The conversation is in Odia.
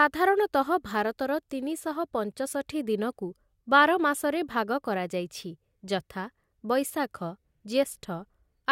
ସାଧାରଣତଃ ଭାରତର ତିନିଶହ ପଞ୍ଚଷଠି ଦିନକୁ ବାର ମାସରେ ଭାଗ କରାଯାଇଛି ଯଥା ବୈଶାଖ, ଜ୍ୟେଷ୍ଠ,